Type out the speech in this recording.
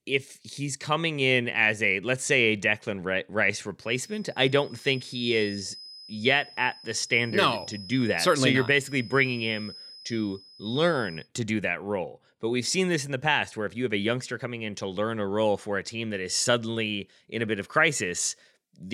if he's coming in as a let's say a Declan Rice replacement, I don't think he is yet at the standard no, to do that. Certainly, so you're basically bringing him to learn to do that role. But we've seen this in the past where if you have a youngster coming in to learn a role for a team that is suddenly in a bit of crisis,